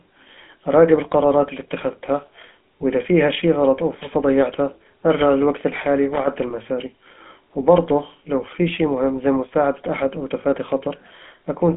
أراقب القرارات اللي اتخذتها، وإذا فيها شي غلط أو فرصة ضيعتها، أرجع للوقت الحالي وأعدل مساري وبرضه، لو في شي مهم زي مساعدة أحد أو تفادي خطر، أكون